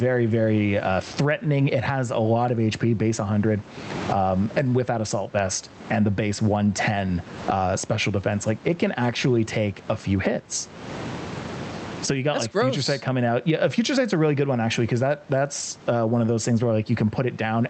very, very uh, threatening. It has a lot of HP, base 100, um, and without assault vest and the base 110 uh, special defense, like it can actually take a few hits. So you got that's like gross. Future Sight coming out. Yeah, uh, Future Sight's a really good one actually because that that's uh, one of those things where like you can put it down